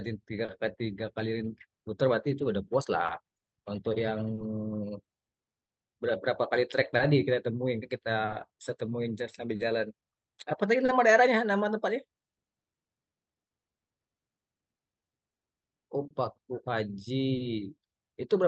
tiga, tiga kali putar berarti itu udah puas lah. Untuk yang ber- berapa kali trek tadi kita temuin, kita bisa temuin jas- sambil jalan. Apa tadi nama daerahnya, nama tempatnya? Opak Haji. Itu